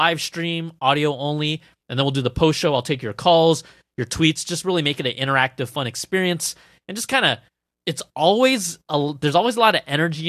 live stream, audio only, and then we'll do the post show. I'll take your calls, your tweets, just really make it an interactive, fun experience and just kind of it's always a, there's always a lot of energy